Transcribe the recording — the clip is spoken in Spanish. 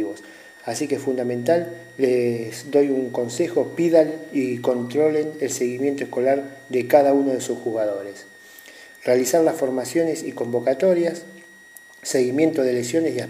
Así que es fundamental, les doy un consejo, pidan y controlen el seguimiento escolar de cada uno de sus jugadores. Realizar las formaciones y convocatorias, seguimiento de lesiones y